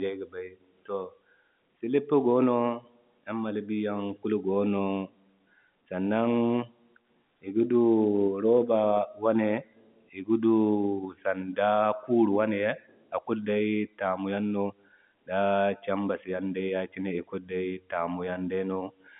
ayga bay. To silpa gono dan-malbi Yan kulu gono. Sannan iga du roba wane iga du sanda kuru wane akulu day taamu yaŋ no da cambas yanday ya kine ikulu day taamu yaŋ day no